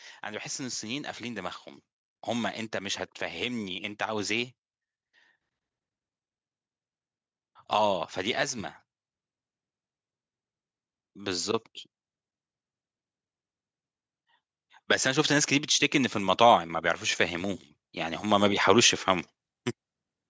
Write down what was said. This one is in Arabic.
انا بحس ان الصينيين قافلين دماغهم هما انت مش هتفهمني انت عاوز ايه اه فدي ازمة بالظبط بس انا شفت ناس كتير بتشتكي ان في المطاعم ما بيعرفوش يفهموه يعني هم ما بيحاولوش يفهموا